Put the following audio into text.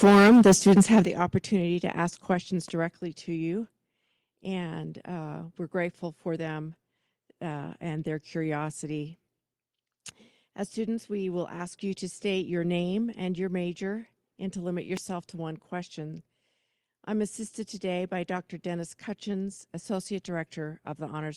forum, the students have the opportunity to ask questions directly to you, and uh, we're grateful for them uh, and their curiosity. As students, we will ask you to state your name and your major and to limit yourself to one question I'm assisted today by Dr. Dennis Cutchins, Associate Director of the Honors